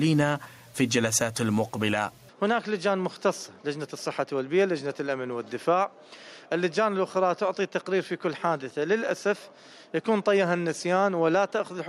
في الجلسات المقبله هناك لجان مختصة لجنة الصحة والبيئة لجنة الأمن والدفاع اللجان الأخرى تعطي تقرير في كل حادثة للأسف يكون طيها النسيان ولا تأخذ